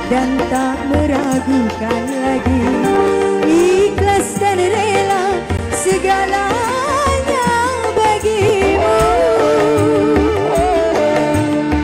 dan tak meragukan lagi